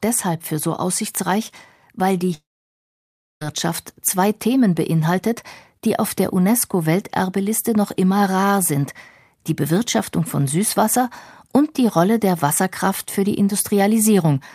deshalb für so aussichtsreich, weil die Wasserwirtschaft zwei Themen beinhaltet, die auf der UNESCO-Welterbeliste noch immer rar sind: die Bewirtschaftung von Süßwasser und die Rolle der Wasserkraft für die Industrialisierung,